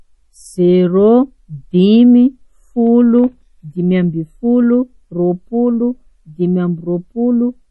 Zero, dimy, folo, dimy amby folo, roa-polo, dimy amby roapolo,